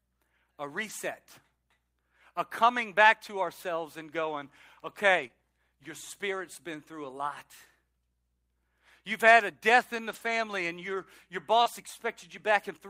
A reset, a coming back to ourselves and going, okay, your spirit's been through a lot. You've had a death in the family and your, your boss expected you back in three